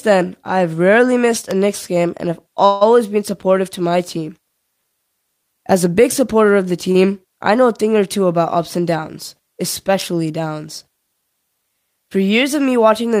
then, I have rarely missed a Knicks game and have always been supportive to my team. As a big supporter of the team, I know a thing or two about ups and downs, especially downs. For years of me watching the